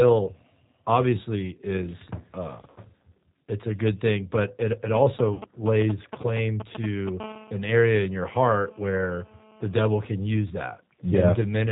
guilt obviously is uh, it's a good thing, but it, it also lays claim to an area in your heart where the devil can use that yeah. and